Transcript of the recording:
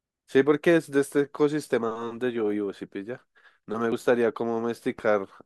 Sí, porque es de este ecosistema donde yo vivo, ¿sí pilla? No me gustaría como domesticar